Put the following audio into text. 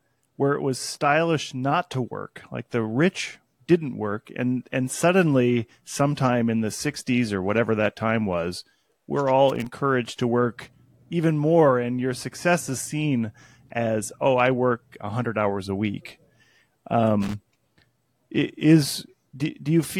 where it was stylish not to work, like the rich didn't work, and and suddenly sometime in the 60s or whatever that time was, we're all encouraged to work even more, and your success is seen as oh I work hundred hours a week. Um, is do, do you